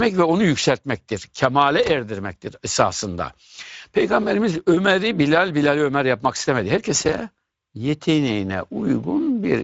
ve onu yükseltmektir. Kemale erdirmektir esasında. Peygamberimiz Ömer'i Bilal Bilal Ömer yapmak istemedi. Herkese yeteneğine uygun bir